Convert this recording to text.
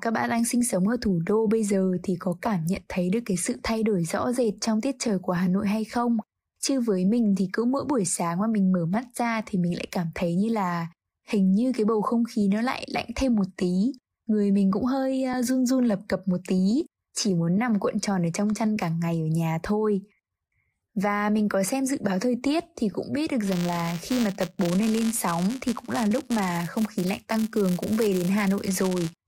các bạn đang sinh sống ở thủ đô bây giờ thì có cảm nhận thấy được cái sự thay đổi rõ rệt trong tiết trời của Hà Nội hay không? Chứ với mình thì cứ mỗi buổi sáng mà mình mở mắt ra thì mình lại cảm thấy như là hình như cái bầu không khí nó lại lạnh thêm một tí. Người mình cũng hơi run run lập cập một tí, chỉ muốn nằm cuộn tròn ở trong chăn cả ngày ở nhà thôi. Và mình có xem dự báo thời tiết thì cũng biết được rằng là khi mà tập 4 này lên sóng thì cũng là lúc mà không khí lạnh tăng cường cũng về đến Hà Nội rồi.